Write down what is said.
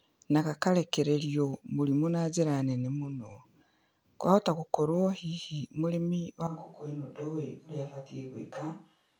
na gakarekererio mũrimũ na njĩra nene mũno, kwahota gũkorwo hihi mũrĩmi wa ngũkũ ĩno ndoĩ ũrĩa abatiĩ gwĩka,